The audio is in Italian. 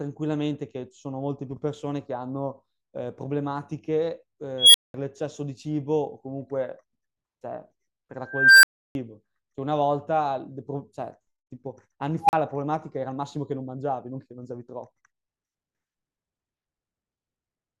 tranquillamente che ci sono molte più persone che hanno eh, problematiche eh, l'eccesso di cibo o comunque cioè, per la cibo. Che una volta, cioè, tipo, anni fa la problematica era al massimo che non mangiavi, non che mangiavi troppo.